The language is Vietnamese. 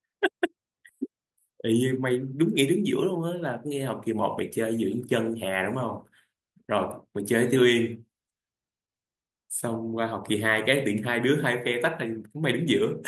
Ý, mày đúng nghĩa đứng giữa luôn á là nghe học kỳ một mày chơi giữa chân Hà đúng không rồi mày chơi Tiêu Yên xong qua học kỳ 2 cái tiện hai đứa hai phe tách thành mày đứng giữa